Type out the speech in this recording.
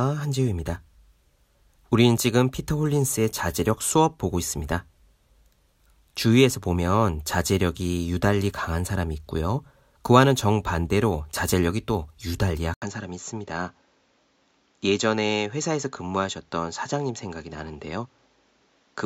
한지우입니다. 우리는 지금 피터 홀린스의 자제력 수업 보고 있습니다. 주위에서 보면 자제력이 유달리 강한 사람이 있고요. 그와는 정반대로 자제력이 또 유달리 약한 사람이 있습니다. 예전에 회사에서 근무하셨던 사장님 생각이 나는데요.